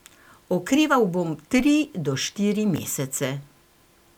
Okreval bom tri do štiri mesece.